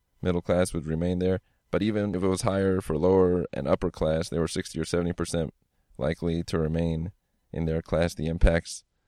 middle class would remain there. But even if it was higher for lower and upper class, they were 60 or 70% likely to remain in their class. The impacts